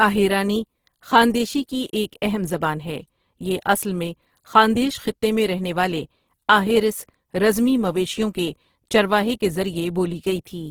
آہیرانی ، خاندیشی کی ایک اہم زبان ہے یہ اصل میں خاندیش خطے میں رہنے والے آہیرس رزمی مویشیوں کے چرواہے کے ذریعہ بولی گیی تھی ۔